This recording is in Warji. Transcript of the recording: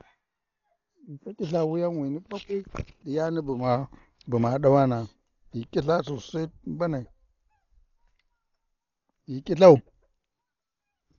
ghi ƙiƙƙiLha wuyan wini ɓakwi yani buna ɗau-buma ɗawana’a ghi ƙiLtha Sosai mbanai, ghi ƙiLthau